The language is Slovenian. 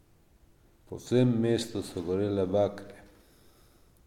Po vsem mestu so gorele bakle.